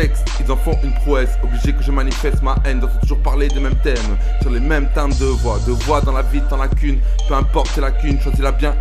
texte, ils en font une prouesse. Obligé que je manifeste ma haine. Dans toujours parler des mêmes thèmes. Sur les mêmes timbres de voix. De voix dans la vie, dans la cune. Peu importe la cune choisis-la bien